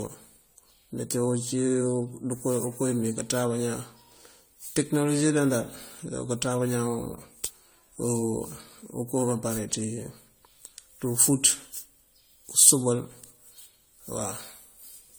Metewo cún uko wímeewí kaţa bañaan. Tekënolosi dan dal uko kaţa bañaan uko wí kapar wí ţí ufúţ usúbal waw.